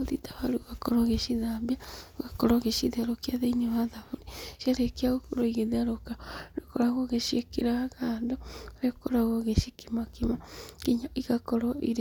gũthitha waru ũgakorwo ũgĩcithambia, ũgakorwo ũgĩcitherũkia thĩinĩ wa thaburia, ciarĩkia gũkorwo igĩtherũka nĩũkoragwo ũgĩciĩkĩra kando, harĩa ũkoragwo ũgĩcikimakima nginya igakorwo irĩ,